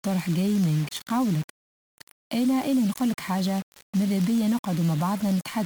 طرح جايمنج أيش قولك، أنا-أنا نقولك حاچة ماذا بيا نقعدو مع بعضنا